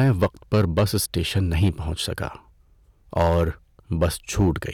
میں وقت پر بس اسٹیشن نہیں پہنچ سکا اور بس چھوٹ گئی۔